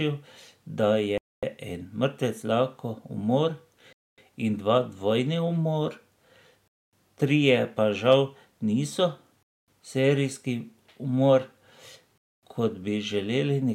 da je en mrtvec lahko umor in dva dvojni umor, trije pa žal niso serijski umor, kot bi želeli